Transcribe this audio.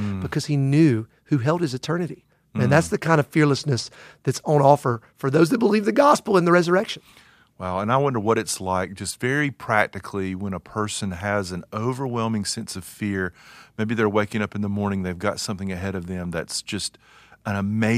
mm. because he knew who held his eternity. Mm. And that's the kind of fearlessness that's on offer for those that believe the gospel and the resurrection. Wow, and I wonder what it's like just very practically when a person has an overwhelming sense of fear. Maybe they're waking up in the morning, they've got something ahead of them that's just an amazing